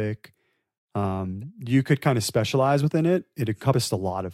Um, you could kind of specialize within it. It encompassed a lot of